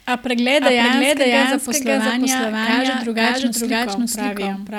A pregled dejanskega zaposlovanja kaže drugačno sliko,